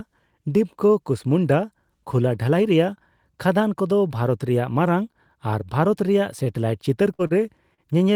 ᱰᱤᱯᱠᱟ, ᱠᱩᱥᱢᱩᱱᱰᱟ ᱠᱷᱩᱞᱟᱹ ᱰᱷᱟᱹᱞᱟᱭ ᱨᱮᱭᱟᱜ ᱠᱷᱟᱫᱟᱱ ᱠᱚᱫᱚ ᱵᱷᱟᱨᱚᱛ ᱨᱮᱭᱟᱜ ᱢᱟᱨᱟᱝ ᱟᱨ ᱵᱷᱟᱨᱚᱛ ᱨᱮᱭᱟᱜ ᱥᱮᱴᱮᱞᱟᱭᱤᱴ ᱪᱤᱛᱟᱹᱨ ᱠᱚᱨᱮ